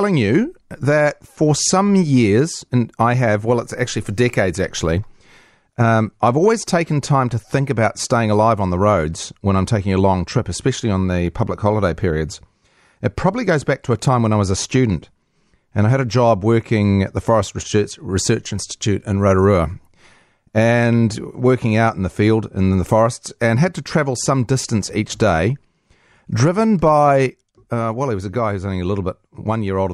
telling you that for some years, and I have, well, it's actually for decades, actually, um, I've always taken time to think about staying alive on the roads when I'm taking a long trip, especially on the public holiday periods. It probably goes back to a time when I was a student and I had a job working at the Forest Research, Research Institute in Rotorua and working out in the field and in the forests and had to travel some distance each day driven by uh, well, he was a guy who's only a little bit one year older